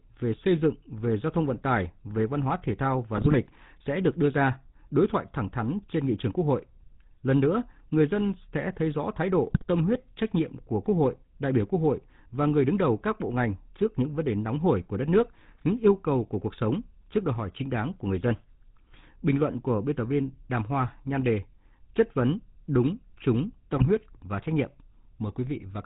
về xây dựng, về giao thông vận tải, về văn hóa thể thao và du lịch sẽ được đưa ra đối thoại thẳng thắn trên nghị trường Quốc hội. Lần nữa, người dân sẽ thấy rõ thái độ, tâm huyết, trách nhiệm của Quốc hội, đại biểu Quốc hội và người đứng đầu các bộ ngành trước những vấn đề nóng hổi của đất nước, những yêu cầu của cuộc sống trước đòi hỏi chính đáng của người dân. Bình luận của biên tập viên Đàm Hoa nhan đề Chất vấn đúng, trúng, tâm huyết và trách nhiệm. Mời quý vị và các